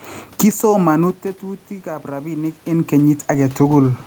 Kisomonu tetutikap rapinik en kenyit agetugul